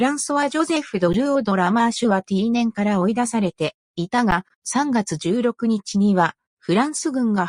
ランソワ・ジョゼフ・ドルオ・ドラマーシュは T 年から追い出されていたが、3月16日には、フランス軍が